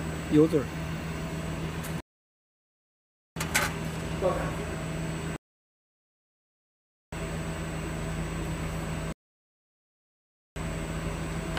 油嘴。